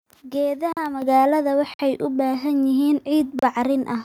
Geedaha magaalada waxay u baahan yihiin ciid bacrin ah.